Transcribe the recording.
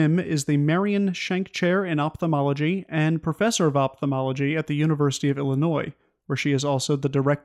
Lim is the Marion Schenk Chair in Ophthalmology and Professor of Ophthalmology at the University of Illinois, where she is also the Director